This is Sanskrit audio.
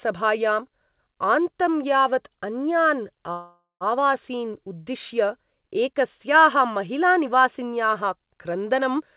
सभायाम् आन्तं यावत् अन्यान् आवासीन् उद्दिश्य एकस्याः महिलानिवासिन्याः क्रन्दनं